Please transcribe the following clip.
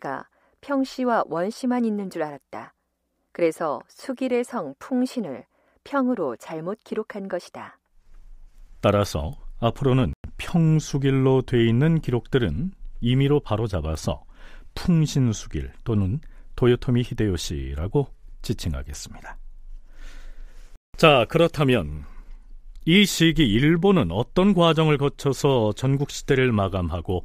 평씨와 원씨만 있는 줄 알았다. 그래서 수길의 성 풍신을 평으로 잘못 기록한 것이다. 따라서 앞으로는 평수길로 돼 있는 기록들은 임의로 바로잡아서 풍신수길 또는 도요토미 히데요시라고 지칭하겠습니다. 자, 그렇다면 이 시기 일본은 어떤 과정을 거쳐서 전국 시대를 마감하고